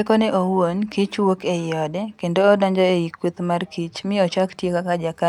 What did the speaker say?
tekone owuon, kich wuok ei ode, kendo odonjo ei kweth mar kich, mi ochak tiyo kaka jakanyo